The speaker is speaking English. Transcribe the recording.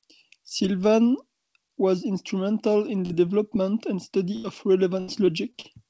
Sylvan was instrumental in the development and study of relevance logic.